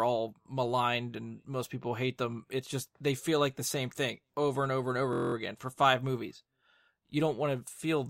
all maligned and most people hate them, it's just they feel like the same thing over and over and over again for five movies. You don't want to feel